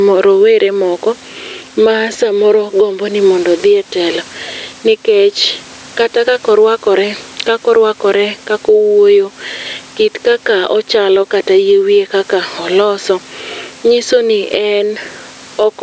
rowere moko ma samoro gombo ni mondo dhi etelo. Nikech, kata kakorwakore, kakorwakore kakowuoyo, kit kaka ochalo kata yie wie kaka oloso. Nyiso ni en